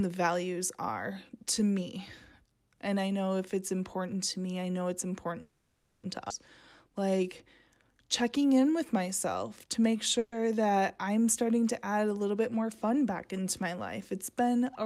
the values are to me. And I know if it's important to me, I know it's important to Like checking in with myself to make sure that I'm starting to add a little bit more fun back into my life. It's been a